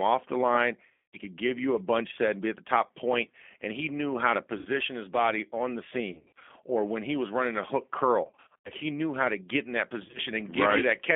off the line. could give you a bunch set and be at the top point, and he knew how to position his body on the seams or when he was running a hook curl. Like he knew how to get in that position and give right. you that